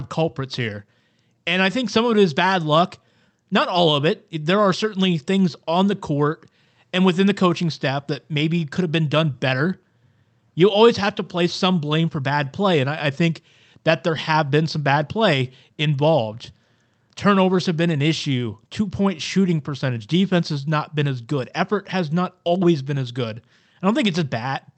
of culprits here. And I think some of it is bad luck. Not all of it. There are certainly things on the court and within the coaching staff that maybe could have been done better. You always have to place some blame for bad play. And I, I think that there have been some bad play involved. Turnovers have been an issue. Two point shooting percentage. Defense has not been as good. Effort has not always been as good. I don't think it's a bad